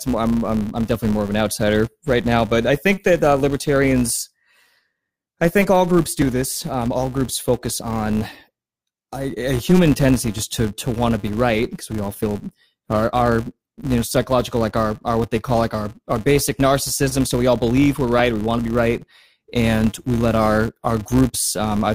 It's more, I'm, I'm, I'm definitely more of an outsider right now, but I think that uh, libertarians, I think all groups do this. Um, all groups focus on a, a, human tendency just to to want to be right because we all feel our our you know psychological like our our what they call like our our basic narcissism so we all believe we're right we want to be right and we let our our groups um,